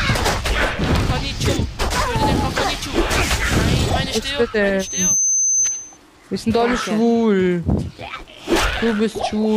Rakanicho, töte den Rakanicho. Nein, meine stirbt, meine stirbt. Wir sind alle schwul. Du bist schwul.